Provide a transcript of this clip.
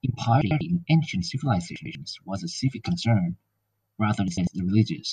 Impiety in ancient civilizations was a civic concern, rather than religious.